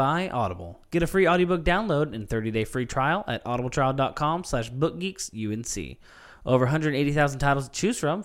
by Audible. Get a free audiobook download and 30-day free trial at audibletrial.com slash bookgeeksunc. Over 180,000 titles to choose from